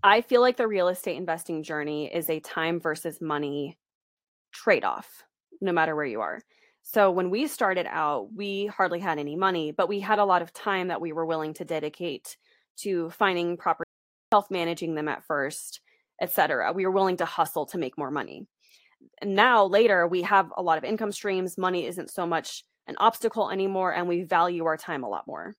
i feel like the real estate investing journey is a time versus money trade-off no matter where you are so when we started out we hardly had any money but we had a lot of time that we were willing to dedicate to finding properties self-managing them at first, et cetera, We were willing to hustle to make more money. Now later we have a lot of income streams, money isn't so much an obstacle anymore and we value our time a lot more.